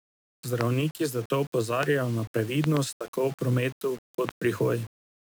Zdravniki zato opozarjajo na previdnost tako v prometu kot pri hoji.